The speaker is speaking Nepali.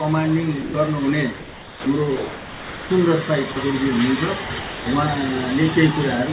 कमान्डिङ गर्नुहुने हाम्रो सुन्दर साई ठकुरजी हुनुहुन्छ उहाँले केही कुराहरू